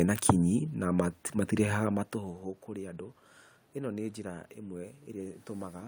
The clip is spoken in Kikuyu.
mena kinyi na matirehaga matũhũhũ kũrĩ andũ. ĩno nĩ njĩra ĩmwe ĩrĩa ĩtũmaga